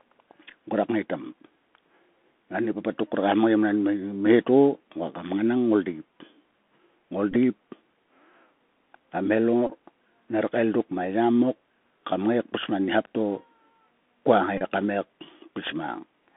Ngruak ngai tam. ani papat to ngroakam ngai ma ni mhe to. Nguaka mnganang ngoldeip. Ngoldeip a mhelo tkael dok ma yamok kam ngai kpis ma ni ap to koa ngai kam ngai pis mang.